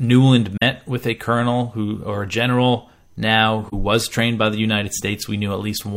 Nuland met with a colonel who, or a general now was trained by the United States. We knew at least